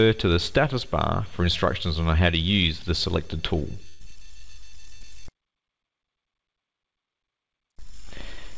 to the status bar for instructions on how to use the selected tool.